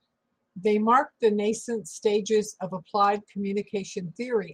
They marked the nascent stages of applied communication theory